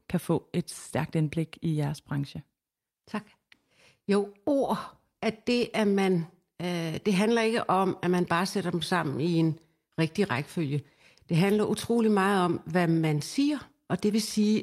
kan få et stærkt indblik i jeres branche? Tak. Jo, ord, at det, at man, øh, det handler ikke om, at man bare sætter dem sammen i en rigtig rækkefølge. Det handler utrolig meget om, hvad man siger, og det vil sige,